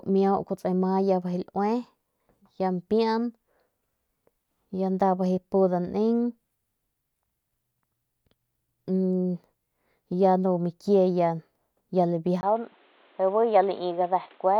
miau ma njasp nda pu danin ya nu mikie bebu ya lii